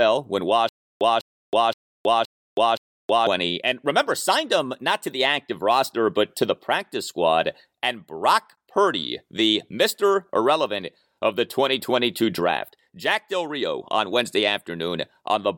when Washington 2020. And remember, signed him not to the active roster, but to the practice squad. And Brock Purdy, the Mr. Irrelevant of the 2022 draft. Jack Del Rio on Wednesday afternoon on the